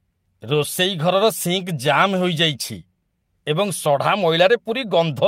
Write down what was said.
ରୋଷେଇ ଘରର sink jam ହୋଇଯାଇଛି ଏବଂ ସଢ଼ା ମଇଳାରେ ପୂରି ଗନ୍ଧ